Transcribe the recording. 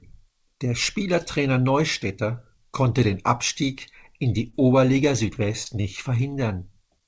Der Spielertrainer Neustädter konnte den Abstieg in die Oberliga Südwest nicht verhindern.